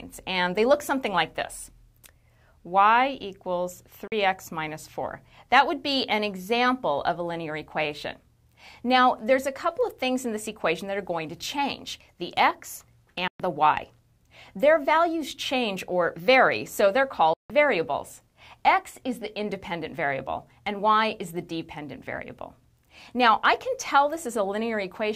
and they look something like this. y equals 3x minus 4. That would be an example of a linear equation. Now, there's a couple of things in this equation that are going to change, the x and the y. Their values change or vary, so they're called variables x is the independent variable and y is the dependent variable. Now, I can tell this is a linear equation